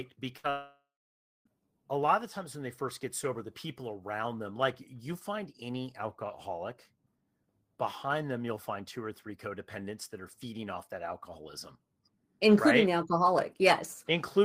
Because a lot of the times when they first get sober, the people around them, like you find any alcoholic, behind them you'll find two or three codependents that are feeding off that alcoholism. Including right? the alcoholic, yes. Including